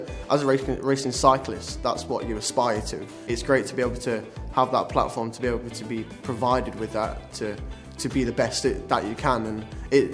as a racing, racing cyclist, that's what you aspire to. It's great to be able to have that platform, to be able to be provided with that, to, to be the best that you can. And it,